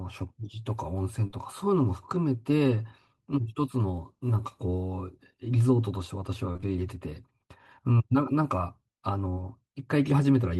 食事とか温泉とかそういうのも含めて、うん一つの、なんかこう、リゾートとして私は受け入れてて、うん、な、なんか、あの、一回行き始めたら